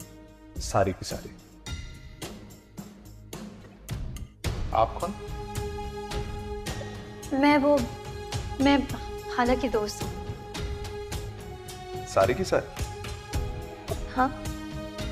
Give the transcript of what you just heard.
सारी की सारी आप कौन मैं वो मैं हाला की दोस्त हूँ सारी की सारी हाँ